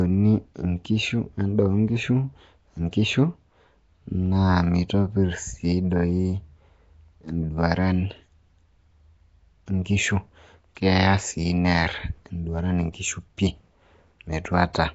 nkishu endaa oo nkishu, nkishu. Naa meitopir sii doi enduran nkishu keya sii near enduran nkishu pii.